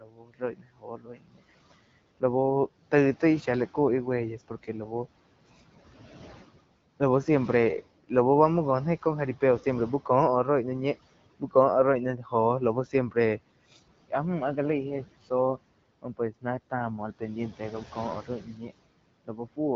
lau roi ná jo roi ná die lau taig chaí shía la cúo ih weyes por que lau, lau siempre lau bá muo ngo ná éh cóh jaripeo siempre úh có oh roi ná ñie bú có óh roi ná Jo lau siempre áh múh áh já lai éh zo óh pues náh a muo al pendiente úh có oh roi ná ñie lau fu